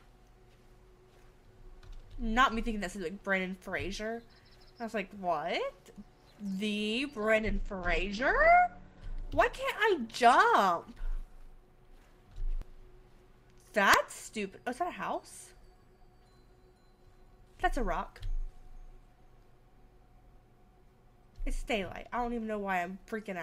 Not me thinking this is like Brendan Fraser. I was like, what? the Brendan Fraser? Why can't I jump? That's stupid. Oh, is that a house? That's a rock. It's daylight. I don't even know why I'm freaking